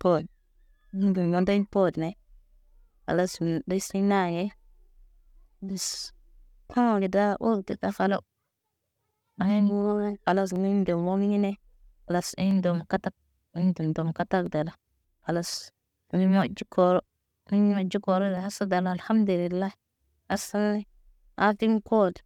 pootə, nundə mundeɲ pot ne; Khalas mi ɗisiɲ naaŋge. Dus, haane dawul kə tafano. Ɗaŋge mbuur, khalas minde momine khalas iŋg ndo katak. Iŋg ndom, ndom katak dala, khalas min moʄ ɟo koro. Iŋg moʄ koro hasa dalal alhamdililah, asay ardi kood.